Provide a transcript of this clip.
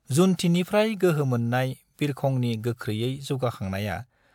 जुनथिनिफ्राय गोहो मोन्नाय बिरखंनि गोख्रैयै जौगाखांनाया